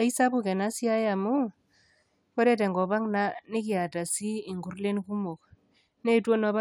aisapuk ena siai amu, ore te enkop aang' nekiata sii inkurlen kumok, neetwo naa opa